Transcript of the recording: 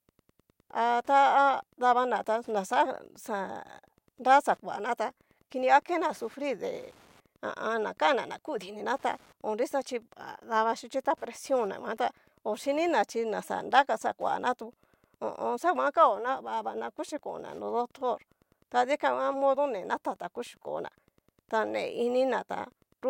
a ta ha davana tá naxa xá nra xakuana tá, kini akena sufrir de ha a an. nakana na ku dinina tá onrixa chí daba xhichi ta presion na nguan tá ochinina chí na xanraka xakuana tu ho o on. xajan kao na vaga na kuchi kon'na no doctor tadikan nguan modo nena tata kuchí koná ta ne inina tá